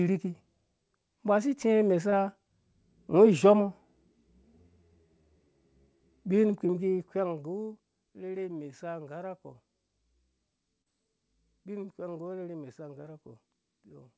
rhirhiki basi tsiɔ imesa ngo izehɔmngɔ binkpi miki wheng ngu rherhe imesa nggarhu kpɔ ubin ki wheng nggu arherheheimesa nggarhu kpɔ,